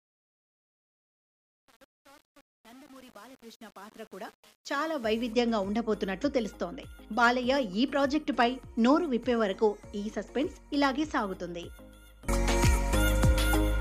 అవుతున్నాడట ఇక ఈ సినిమాలో టాలీవుడ్ నందమూరి బాలకృష్ణ పాత్ర కూడా చాలా వైవిధ్యంగా ఉండబోతున్నట్లు తెలుస్తోంది బాలయ్య ఈ ప్రాజెక్టుపై నోరు విప్పే వరకు ఈ సస్పెన్స్ ఇలాగే సాగుతుంది